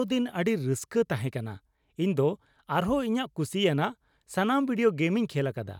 ᱫᱤᱱ ᱟᱹᱰᱤ ᱨᱟᱹᱥᱠᱟᱹ ᱛᱟᱦᱮᱠᱟᱱᱟ ᱾ ᱤᱧ ᱫᱚ ᱟᱨᱦᱚᱸ ᱤᱧᱟᱜ ᱠᱩᱥᱤᱭᱟᱜ ᱥᱟᱱᱟᱢ ᱵᱷᱤᱰᱤᱭᱳ ᱜᱮᱢᱤᱧ ᱠᱷᱮᱞ ᱟᱠᱟᱫᱟ ᱾